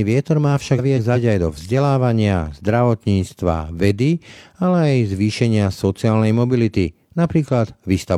vietor má však zavieť aj do vzdelávania, zdravotníctva, vedy, ale aj zvýšenia sociálnej mobility, napríklad výstavbu